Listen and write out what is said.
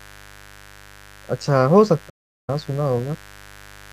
अच्छा हो सकता सुना होगा